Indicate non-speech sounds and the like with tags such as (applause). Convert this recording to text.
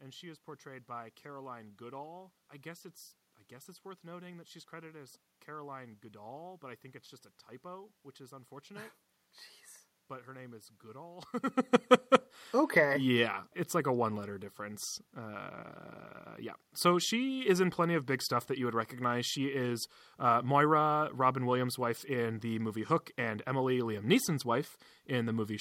and she is portrayed by Caroline Goodall. I guess it's I guess it's worth noting that she's credited as Caroline Goodall, but I think it's just a typo, which is unfortunate. (laughs) Jeez but her name is Goodall. (laughs) okay. Yeah, it's like a one letter difference. Uh, yeah. So she is in plenty of big stuff that you would recognize. She is uh, Moira, Robin Williams' wife in the movie Hook, and Emily, Liam Neeson's wife in the movie